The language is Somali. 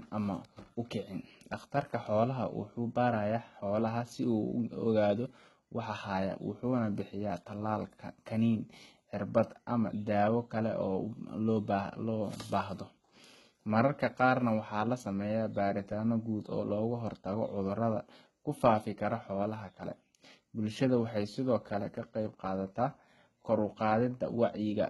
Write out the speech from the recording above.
ama ukicin, daqtarka xolaha wuxu baraya xolaha sii uu uogadho waxa hayo wuxuna bihiya talalka, kininka, cerbad ama dawa kala oo lobahdo, mararka qarna waxa lasameya baritana gud oo logahortago cudhuradha kufafi kala holaha kalee, bulshadha waxey sdhkle kaqeyb qadhataa kor uqadhinta wacyiga